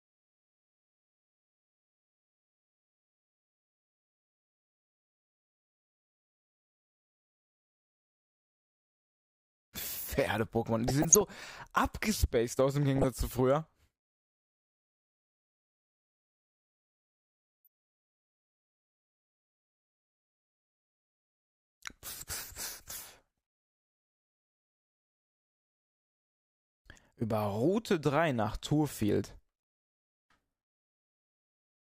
Pferde-Pokémon. Die sind so abgespaced aus dem Gegensatz zu früher. über Route 3 nach Turfield.